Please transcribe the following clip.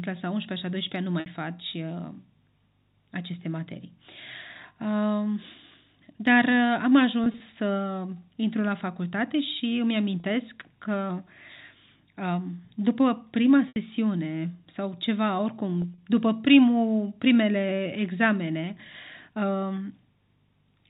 clasa 11 și a 12 nu mai faci uh, aceste materii. Dar uh, am ajuns să intru la facultate și îmi amintesc că după prima sesiune sau ceva, oricum, după primul, primele examene,